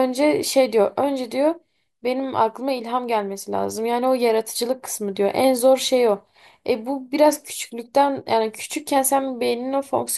önce şey diyor, önce diyor benim aklıma ilham gelmesi lazım. Yani o yaratıcılık kısmı diyor. En zor şey o. E bu biraz küçüklükten yani küçükken sen beyninin o